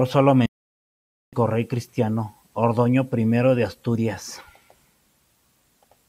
solo único rey cristiano, Ordoño I de Asturias.